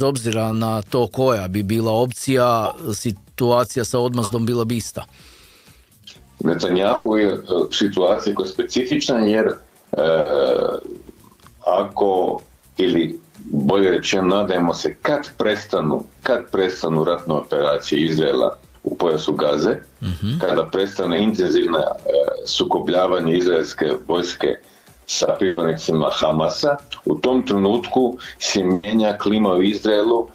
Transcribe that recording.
obzira na to koja bi bila opcija, situacija sa odmazdom bila bi ista? Netanjahu je e, situacija koja specifična jer e, ako ili bolje rečeno nadajmo se kad prestanu, kad prestanu ratne operacije Izraela u pojasu Gaze, mhm. kada prestane intenzivno e, sukobljavanje izraelske vojske sa pripadnicima Hamasa, u tom trenutku se mijenja klima u Izraelu